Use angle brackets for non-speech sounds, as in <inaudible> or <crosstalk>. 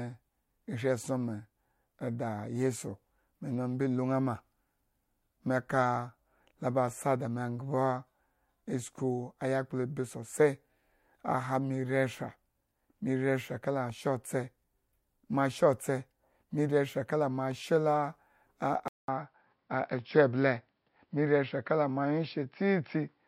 shri esson me e da yesu me lu ma, me ba ñaa ma. me ka oba asa da me nghba eskle ayakplo abii sosai aaha me ri eshra, me ri eshra kalaashe-tse moashe-tse, me ri kala moashe la <hesitation> ku eble, meri eshra kala moanwyeshe tsiitsi